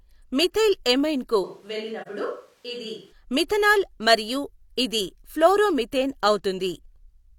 Methyl amine కు వెళ్లినప్పుడు ఇది మిథనాల్ మరియు ఇది ఫ్లోరో మీథేన్ అవుతుంది.